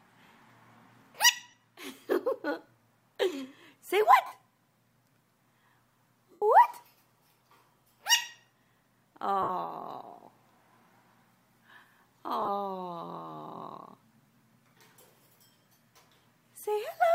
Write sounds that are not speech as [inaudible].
[laughs] Say what? What? Oh. Oh. Say hello.